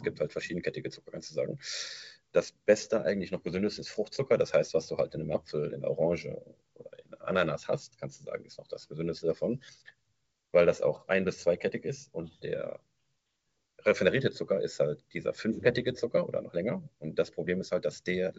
gibt halt verschiedenkettige Zucker, kannst du sagen. Das Beste, eigentlich noch gesündeste, ist Fruchtzucker. Das heißt, was du halt in einem Apfel, in einer Orange, in einer Ananas hast, kannst du sagen, ist noch das gesündeste davon, weil das auch ein- bis zweikettig ist und der Raffinerierte Zucker ist halt dieser fünfkettige Zucker oder noch länger. Und das Problem ist halt, dass der